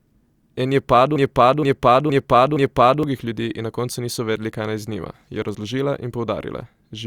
En je padel drugih ljudi in na koncu niso vedeli kaj naj z njima,' je razložila in poudarila: